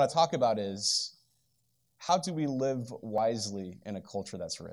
to talk about is how do we live wisely in a culture that's